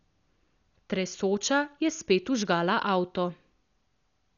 Tresoča je spet vžgala avto.